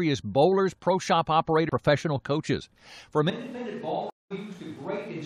bowlers, pro shop operators, professional coaches. From independent ball reviews to great